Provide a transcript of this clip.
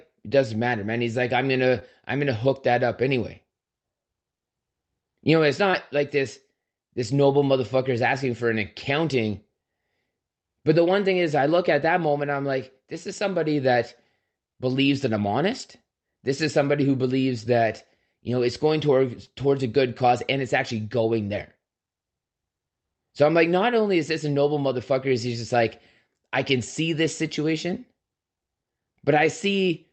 it doesn't matter, man. He's like, I'm gonna I'm gonna hook that up anyway. You know, it's not like this this noble motherfucker is asking for an accounting. But the one thing is I look at that moment, I'm like, this is somebody that believes that I'm honest. This is somebody who believes that you know, it's going towards towards a good cause and it's actually going there. So I'm like, not only is this a noble motherfucker, is he's just like, I can see this situation, but I see